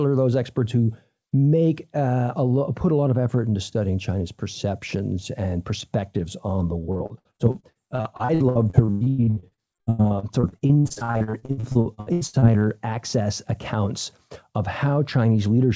those experts who make uh, a lo- put a lot of effort into studying China's perceptions and perspectives on the world. So uh, I'd love to read um, sort of insider influ- uh, insider access accounts of how Chinese